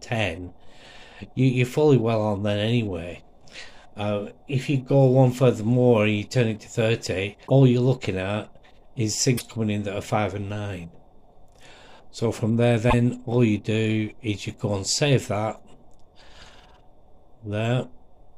ten, you, are fully well on that anyway. Uh, if you go one further more and you turn it to 30, all you're looking at is signals coming in that are 5 and 9. So from there then, all you do is you go and save that. There.